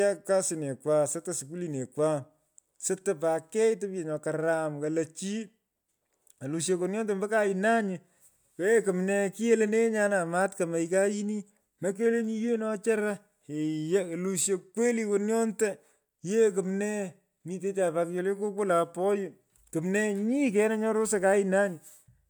kyak kasinekwa. sotoy shughulinekwa sotoy pat kei topyo nyo karam. Kolu chi kolusho kokonyondo ombo kainunyi. wee kumnee kighei lenee nyana amat kemei kuyini. Mekelenyi yee no echara. kolusho kweli kokonyondo. yee kumnee mitecha kyolee kopo poyu. Kumnee nyi nyo rosey kainanyi.